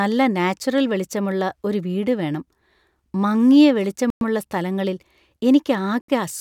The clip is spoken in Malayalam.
നല്ല നാച്ചുറല്‍ വെളിച്ചമുള്ള ഒരു വീട് വേണം; മങ്ങിയ വെളിച്ചമുള്ള സ്ഥലങ്ങളിൽ എനിക്ക് ആകെ